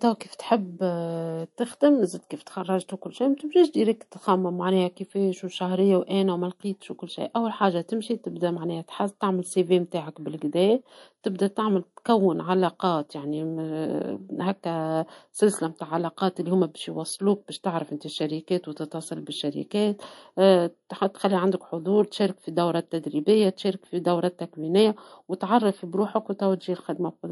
عندك صديق يلقى صعوبة في الحصول على وظيفة، نقوله حاول تحسين سيرتك الذاتية. شارك في ورشات عمل وطور مهاراتك. استخدم الشبكات الاجتماعية للبحث عن فرص، وحاول تتواصل مع ناس في مجالك. بالصبر والإصرار، باش تلقى الفرصة المناسبة.